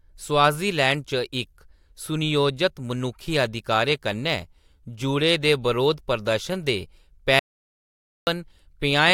Swaziland च इक सुनियोजत मनुक्खी अधिकारें कन्नै जुड़े दे बरोध प्रदर्शन दे तकरीबन पंजाहें